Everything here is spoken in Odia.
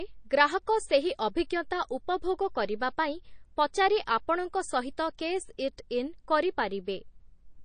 ଗ୍ରାହକ ସେହି ଅଭିଜ୍ଞତା ଉପଭୋଗ କରିବା ପାଇଁ ପଚାରି ଆପଣଙ୍କ ସହିତ 'କେଶ୍-ଇଟ୍-ଇନ୍' କରିପାରିବେ ।